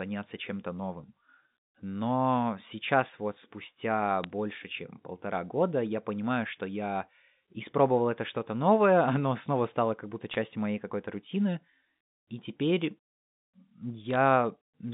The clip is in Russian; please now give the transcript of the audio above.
заняться чем-то новым. Но сейчас вот спустя больше, чем полтора года, я понимаю, что я испробовал это что-то новое, оно снова стало как будто частью моей какой-то рутины. И теперь я